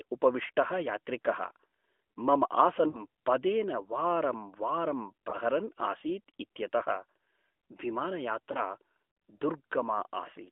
उपविष्टः यात्रिकः मम आसनं पदेन वारंवारं प्रहरन् आसीत् इत्यतः विमानयात्रा दुर्गमा आसीत्।